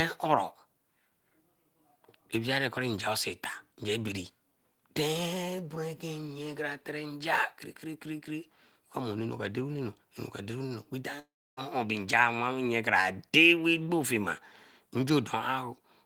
en-oro, eweri nja sento babiri, don onee kai tere be seen nja kri kri kri omo anu raka danunor. nja awaru nnee kra dey ekpo fima, njo doan oo,